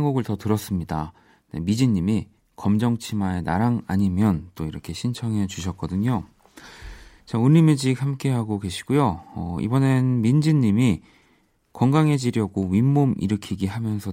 곡을 더 들었습니다. 네, 미진님이 검정 치마의 나랑 아니면 또 이렇게 신청해 주셨거든요. 자, 온리뮤직 함께하고 계시고요. 어, 이번엔 민지님이 건강해지려고 윗몸 일으키기 하면서